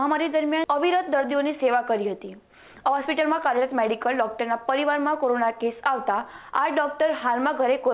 મહામારી દરમિયાન અવિરત દર્દીઓની સેવા કરી હતી આ હોસ્પિટલમાં કાર્યરત મેડિકલ ડોક્ટરના પરિવારમાં કોરોના કેસ આવતા આ ડોક્ટર હાલમાં ઘરે